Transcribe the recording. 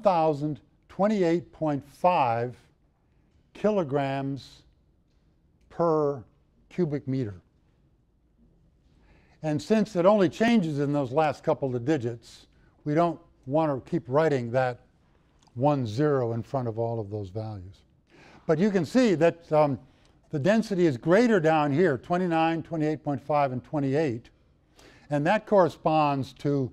1,028.5 kilograms per cubic meter. And since it only changes in those last couple of digits, we don't want to keep writing that one zero in front of all of those values. But you can see that um, the density is greater down here, 29, 28.5, and 28. And that corresponds to